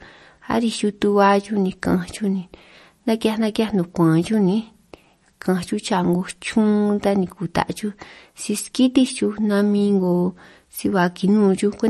arij chuj tu'ba chuj ni ka'anj chuj ni naki'hiaj naki'hiaj nukuan'anj chuj niínj, ka'anj chuj cha 'ngo chun ta ni kuta' chuj si-skitinj chuj na min 'ngo si ba kinun chuj kwenta